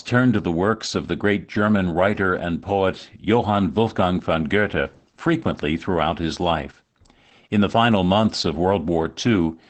turned to the works of the great German writer and poet Johann Wolfgang von Goethe frequently throughout his life. In the final months of World War II,